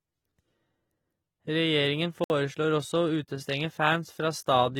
Regjeringen foreslår også å utestenge fans fra